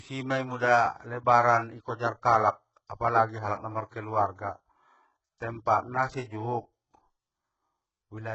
Tusi mei muda lebaran i kojar kalak, apalagi kalak na markeluarga, tempatna sejuk,